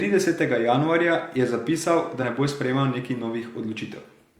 Tridesetega januarja je zapisal, da ne bo sprejemal nekih novih odločitev.